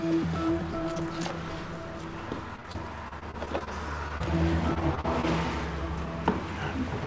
Thank you.